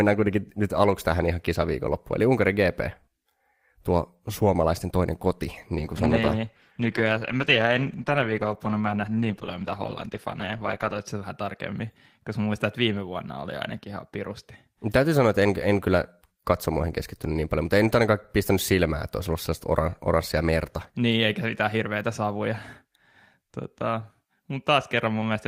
mennään kuitenkin nyt aluksi tähän ihan kisaviikonloppuun, eli Unkarin GP. Tuo suomalaisten toinen koti, niin kuin sanotaan. Niin, nykyään, en mä tiedä, en, tänä viikonloppuna mä en nähnyt niin paljon mitä hollantifaneja, vai katsoit se vähän tarkemmin, koska mä muistan, että viime vuonna oli ainakin ihan pirusti. Täytyy sanoa, että en, en kyllä katsomoihin keskittynyt niin paljon, mutta ei nyt ainakaan pistänyt silmää, että olisi ollut sellaista oranssia merta. Niin, eikä mitään hirveitä savuja. Tota, mutta taas kerran mun mielestä